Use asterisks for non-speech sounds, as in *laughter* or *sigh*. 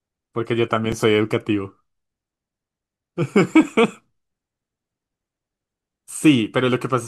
porque yo también soy educativo. *laughs* Sí, pero lo que pasa